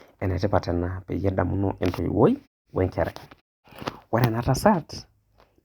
ene tipat ena peyie edamuno entoiwuoi we nkerai. Ore ena tasat